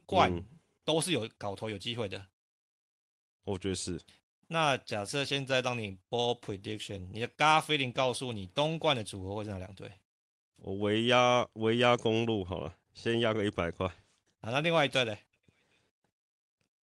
冠都是有搞头、有机会的？我觉得是。那假设现在当你 ball prediction，你的咖啡林告诉你东冠的组合会是哪两队？我围压围压公路好了，先压个一百块。啊，那另外一队嘞？